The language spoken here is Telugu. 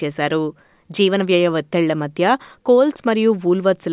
చేశారు జీవన వ్యయ ఒత్తిళ్ల మధ్య కోల్స్ మరియు వూల్వర్త్స్లు